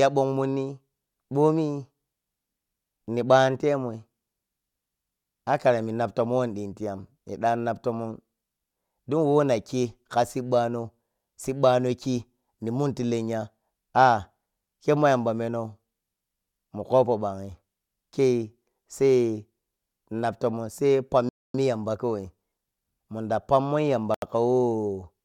yabon monni bomi ni bantemo akarami nop tomon wein ɗi tiyam ni ɗan nap tomon dun we nakhi ka sibba na sibbano khi nimun ti lenya ah, kei ma yamba menou mukopo banyi kei sai nap tomon sai pammi yamba kawai munda pammo yamba kawo